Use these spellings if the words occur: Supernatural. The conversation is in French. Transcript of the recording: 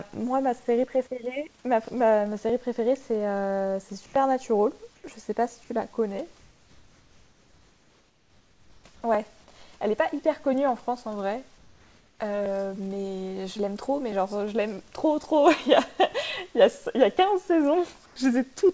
moi, ma série préférée, ma, ma- ma série préférée, c'est euh, c'est Supernatural. Je sais pas si tu la connais. Ouais. Elle n'est pas hyper connue en France en vrai, euh, mais je l'aime trop. Mais genre, je l'aime trop, trop. Il y a, il y a, il y a 15 saisons. Je les ai toutes